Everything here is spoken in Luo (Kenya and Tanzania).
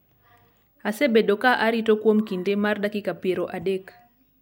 asebedo ka arito kuom kinde mar dakika piero adek